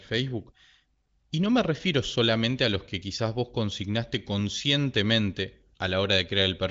Facebook? Y no me refiero solamente a los que quizás vos consignaste conscientemente a la hora de crear el